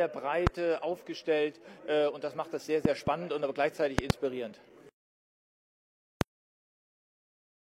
breit äh, aufgestellt äh, und das macht das sehr, sehr spannend und aber gleichzeitig inspirierend.